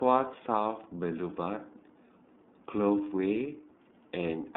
Tuas South Boulevard Clove Way and